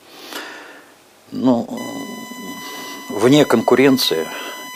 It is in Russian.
Ну, вне конкуренции